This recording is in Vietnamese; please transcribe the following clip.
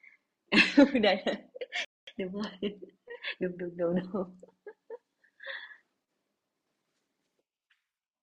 đấy đúng rồi đúng đúng đúng đúng